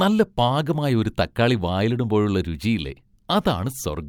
നല്ല പാകമായ ഒരു തക്കാളി വായിലിടുമ്പോഴുള്ള രുചിയില്ലേ, അതാണ് സ്വർഗം.